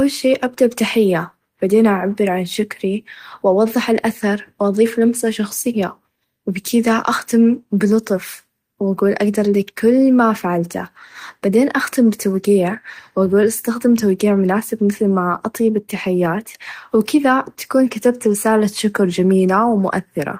أول شئ أكتب تحيه بعدين أعبر عن شكري و أوظح الأثر وأظيف لمسه شخصيه وبكذه أختم بلطف وأقول أقدرلك كووول ما فعلته وبعدين أختم بتوقيع و أقول أستخدم توقيع مناسب مثل مع أطب التحيات و كذا تكون كتبت رساله شكر چميله و مأثره.